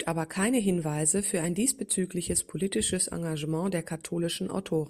aber keine Hinweise für ein diesbezügliches politisches Engagement der katholischen Autorin.